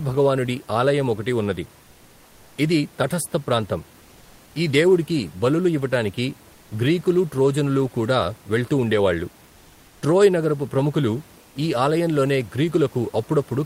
భగవానుడి ఆలయం ఒకటి ఉన్నది, ఇది తటస్థ ప్రాంతం ఈ దేవుడికి బలులు ఇవ్వటానికి గ్రీకులు, ట్రోజనులూ కూడా, వెళ్తూ ఉండేవాళ్ళు, ట్రోయ్ నగరపు ప్రముఖులు, ఈ ఆలయంలోనే, గ్రీకులకు అప్పుడప్పుడూ